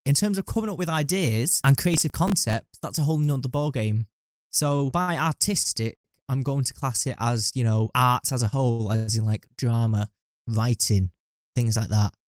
In terms of coming up with ideas and creative concepts, that's a whole nother ballgame. So by artistic, I'm going to class it as, you know, art as a whole, as in like drama, writing, things like that